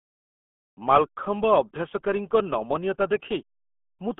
ମାଲଖମ୍ବ ଅଭ୍ୟାସକାରୀଙ୍କ ନମନୀୟତା ଦେଖି ମୁଁ ତ